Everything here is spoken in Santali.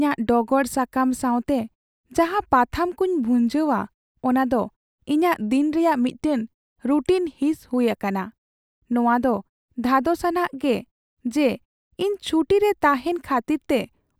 ᱤᱧᱟᱹᱜ ᱰᱚᱜᱚᱨ ᱥᱟᱠᱟᱢ ᱥᱟᱶᱛᱮ ᱡᱟᱦᱟᱸ ᱯᱟᱛᱷᱟᱢ ᱠᱚᱧ ᱵᱷᱩᱧᱡᱟᱹᱣᱟ ᱚᱱᱟᱫᱚ ᱤᱧᱟᱹᱜ ᱫᱤᱱ ᱨᱮᱭᱟᱜ ᱢᱤᱫᱴᱟᱝ ᱨᱩᱴᱤᱱ ᱦᱤᱸᱥ ᱦᱩᱭ ᱟᱠᱟᱱᱟ ᱾ ᱱᱚᱶᱟᱫᱚ ᱫᱷᱟᱫᱚᱥᱟᱱᱟᱜ ᱜᱮ ᱡᱮ ᱤᱧ ᱪᱷᱩᱴᱤ ᱨᱮ ᱛᱟᱦᱮᱱ ᱠᱷᱟᱹᱛᱤᱨᱛᱮ